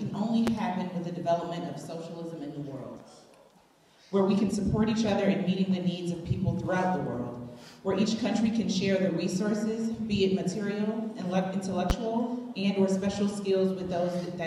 can only happen with the development of socialism in the world, where we can support each other in meeting the needs of people throughout the world, where each country can share the resources, be it material, intellectual, and or special skills with those that